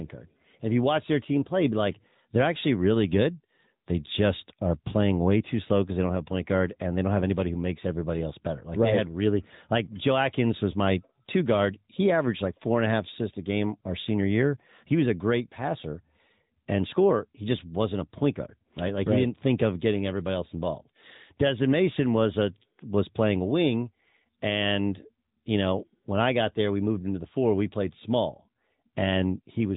guard. And if you watch their team play, be like, they're actually really good. They just are playing way too slow because they don't have point guard and they don't have anybody who makes everybody else better. Like right. they had really like Joe Adkins was my two guard. He averaged like four and a half assists a game our senior year. He was a great passer and scorer. He just wasn't a point guard. Right. Like right. he didn't think of getting everybody else involved. Desmond Mason was a was playing a wing and you know, when I got there, we moved into the four. We played small, and he was